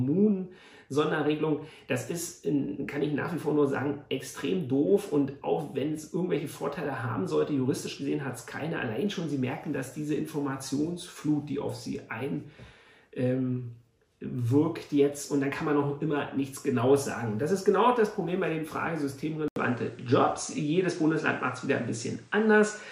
Kommunen Sonderregelung, das ist, kann ich nach wie vor nur sagen, extrem doof und auch wenn es irgendwelche Vorteile haben sollte, juristisch gesehen hat es keine. Allein schon, Sie merken, dass diese Informationsflut, die auf Sie ein ähm, wirkt jetzt und dann kann man auch immer nichts Genaues sagen. Das ist genau das Problem bei den Fragen systemrelevante Jobs. Jedes Bundesland macht es wieder ein bisschen anders.